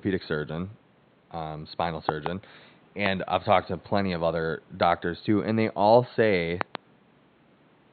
orthopedic surgeon, um, spinal surgeon, and I've talked to plenty of other doctors too, and they all say,